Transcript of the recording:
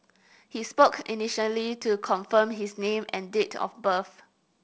he spoke initially to confirm his name and date of birth